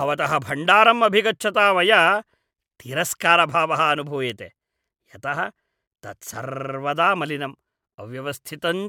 भवतः भण्डारम् अभिगच्छता मया तिरस्कारभावः अनुभूयते यतः तत् सर्वदा मलिनम्, अव्यवस्थितं